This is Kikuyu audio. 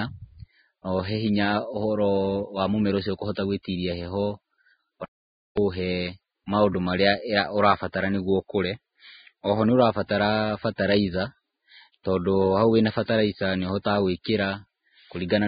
na ũhe hinya ũhoro wa mũmera ũcio kũhota gwĩtiria heho , kũũhe maũndũ marĩa ũrabatara nĩgwo ũkũre, oho nĩ ũrabatara bataraica , tondũ hau wĩna bataraica nĩ ũhotaga gwĩkĩra kũringana